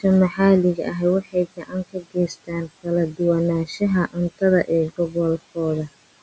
maxalliga ahi waxay gacan ka geystaan ??kala duwanaanshaha cuntada ee gobolkooda.